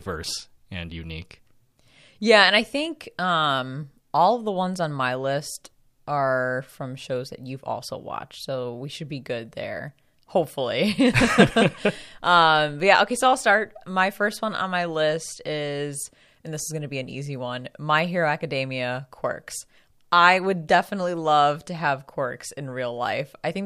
diverse and unique. Yeah, and I think um, all of the ones on my list are from shows that you've also watched, so we should be good there. Hopefully. um, yeah, okay, so I'll start. My first one on my list is, and this is going to be an easy one My Hero Academia Quirks. I would definitely love to have quirks in real life. I think